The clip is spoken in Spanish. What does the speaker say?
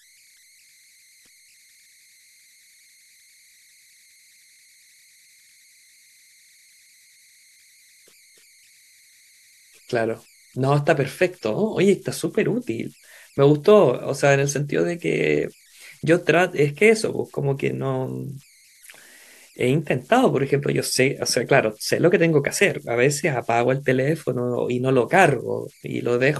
Claro. No, está perfecto. Oh, oye, está súper útil. Me gustó, o sea, en el sentido de que yo trato, es que eso, pues, como que no he intentado, por ejemplo, yo sé, o sea, claro, sé lo que tengo que hacer. A veces apago el teléfono y no lo cargo y lo